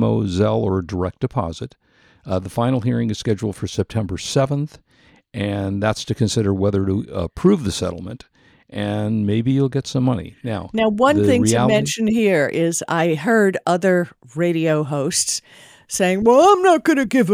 Zelle, or a direct deposit. Uh, the final hearing is scheduled for September 7th, and that's to consider whether to uh, approve the settlement. And maybe you'll get some money now. Now, one thing reality- to mention here is I heard other radio hosts saying, "Well, I'm not going to give